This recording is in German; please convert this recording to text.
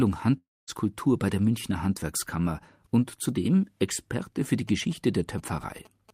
Handwerkskultur bei der Münchner Handwerkskammer und zudem Experte für die Geschichte der Töpferei.